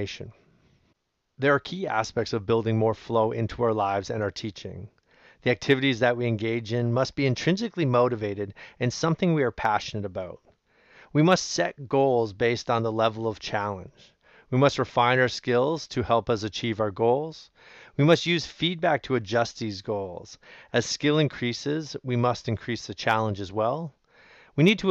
There are key aspects of building more flow into our lives and our teaching. The activities that we engage in must be intrinsically motivated and something we are passionate about. We must set goals based on the level of challenge. We must refine our skills to help us achieve our goals. We must use feedback to adjust these goals. As skill increases, we must increase the challenge as well. We need to